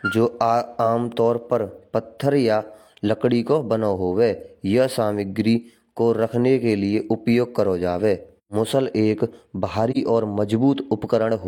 जो आम तौर पर पत्थर या लकड़ें को बना होवे। यह सामग्री को रखने के लिए उपयोग करौ जावे मुसल एक भारी और मजबूत उपकरण